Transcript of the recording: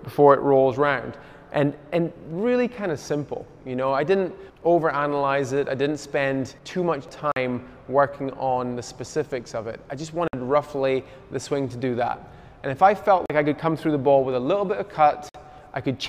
before it rolls round and, and really kind of simple. You know, I didn't overanalyze it. I didn't spend too much time working on the specifics of it. I just wanted roughly the swing to do that. And if I felt like I could come through the ball with a little bit of cut, I could